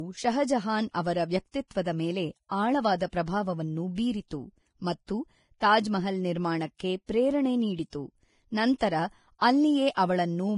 ಷಹಜಹಾನ್ ಅವರ ವ್ಯಕ್ತಿತ್ವದ ಮೇಲೆ ಆಳವಾದ ಪ್ರಭಾವವನ್ನು ಬೀರಿತು ಮತ್ತು ತಾಜ್ ಮಹಲ್ ನಿರ್ಮಾಣಕ್ಕೆ ಪ್ರೇರಣೆ ನೀಡಿತು, ನಂತರ ಅಲ್ಲಿಯೇ ಅವಳನ್ನು